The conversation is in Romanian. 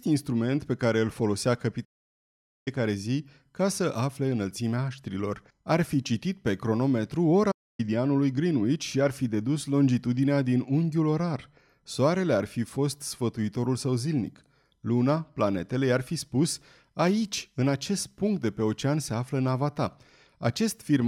instrument pe care îl folosea capitanul fiecare zi ca să afle înălțimea aștrilor. Ar fi citit pe cronometru ora meridianului Greenwich și ar fi dedus longitudinea din unghiul orar. Soarele ar fi fost sfătuitorul său zilnic. Luna, planetele, i-ar fi spus, aici, în acest punct de pe ocean se află navata. Acest